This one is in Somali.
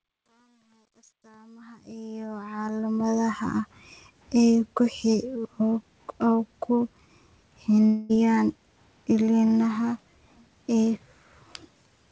Waa maxay astaamaha iyo calaamadaha X ee ku xidhan cillada lymfoproliferativeka?